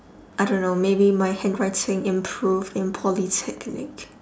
I don't know maybe my handwriting improved in polytechnic